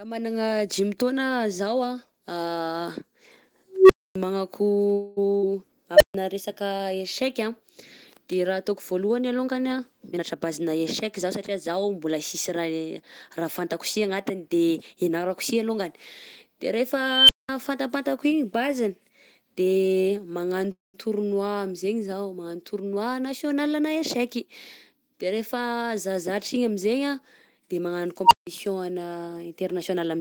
Raha magnagna dimy taona zaho agnomagnako amina resaka eseka a, de raha ataoko voalohany alongany a, mianatra bazina eseky zaho satria zaho mbola sisy raha haik- raha fantako si anatiny, de hianarako si alongany, de refa fantampatako igny baziny, de magnano tournoi amzegny zaho, magnano tournoi national ana eseka de rehefa zazatra ny amzegny de magnano competition ana international